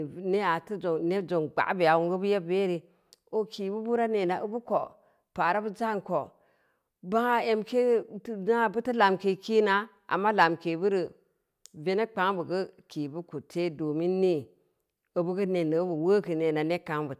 nengna ned zongn gbaabeya beya obu yebbu yere, oo ki u buura neena obu ko pa’ rabu za’n ko bangna emke, bangna butu lamke kiina, amma lamke, bangna butu lamke kiina, amma lamke bure veneb kpangnu bee gu ki bu kud see domin nii obu geu neen obu be weu’ neeno neb kaam buteu